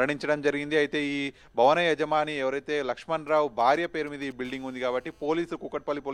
మరణించడం జరిగింది అయితే ఈ భవన యజమాని ఎవరైతే లక్ష్మణ్ రావు భార్య పేరు మీద ఈ బిల్డింగ్ ఉంది కాబట్టి పోలీసు కుక్కట్పల్లి